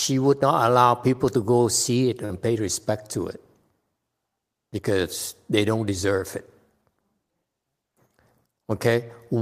she would not allow people to go see it and pay respect to it because they don't deserve it okay,